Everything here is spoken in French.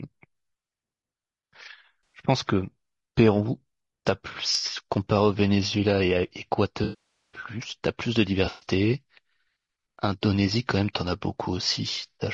pense que Pérou, t'as plus, comparé au Venezuela et à Équateur, plus, t'as plus de diversité. Indonésie, quand même, t'en as beaucoup aussi. T'as